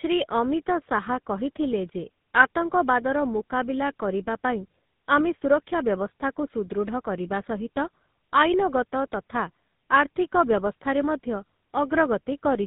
ଶ୍ରୀ ଅମିତ ଶାହା କହିଥିଲେ ଯେ, ଆତଙ୍କବାଦର ମୁକାବିଲା କରିବା ପାଇଁ ଆମେ ସୁରକ୍ଷା ବ୍ୟବସ୍ଥାକୁ ସୁଦୃଢ଼ କରିବା ସହିତ ଆଇନଗତ ତଥା ଆର୍ଥିକ ବ୍ୟବସ୍ଥାରେ ମଧ୍ୟ ଅଗ୍ରଗତି କରିଛୁ